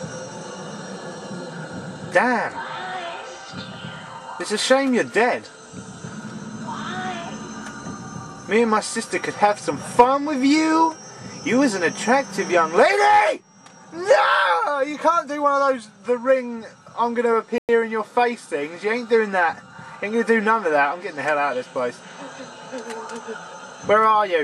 Damn. It's a shame you're dead me and my sister could have some fun with you. You is an attractive young lady! No! You can't do one of those, the ring, I'm going to appear in your face things. You ain't doing that. You ain't going to do none of that. I'm getting the hell out of this place. Where are you?